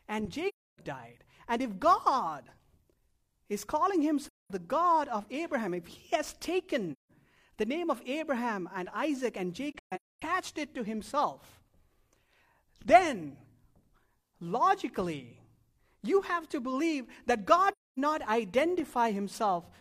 and Jacob died. And if God is calling himself the God of Abraham, if he has taken the name of Abraham and Isaac and Jacob and attached it to himself, then logically, you have to believe that God not identify himself